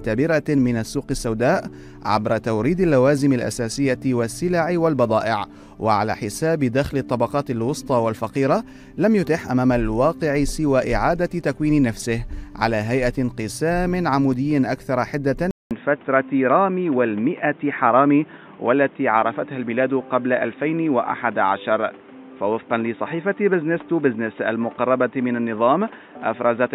معتبرة من السوق السوداء عبر توريد اللوازم الأساسية والسلع والبضائع وعلى حساب دخل الطبقات الوسطى والفقيرة لم يتح أمام الواقع سوى إعادة تكوين نفسه على هيئة انقسام عمودي أكثر حدة من فترة رامي والمئة بنات حرام والتي عرفتها البلاد قبل 2011 فوفقا لصحيفة بزنس تو بزنس المقربة من النظام أفرزت